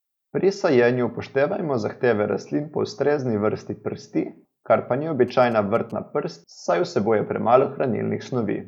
Pri sajenju upoštevajmo zahteve rastlin po ustrezni vrsti prsti, kar pa ni običajna vrtna prst, saj vsebuje premalo hranilnih snovi.